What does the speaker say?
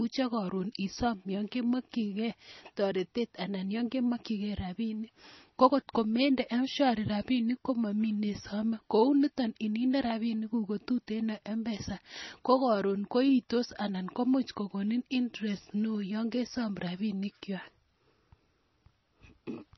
karon isom yankemekchigei toritet anan yo kemakchigei rabinik, kokot komende mshwari rabinik ko mami neisome, kou niton ininde rabinik kuk ko tuten en mpesa ko karon koitos anan komuch kokon interest neoo yankesom rabinichwa.